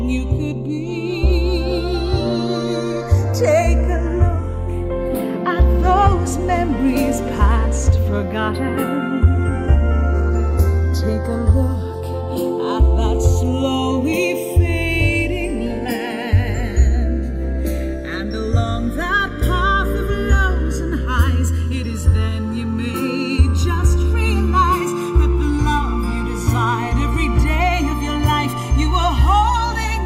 you could be. Take a look at those memories past forgotten. Take a look and along that path of lows and highs, it is then you may just realize that the love you decide every day.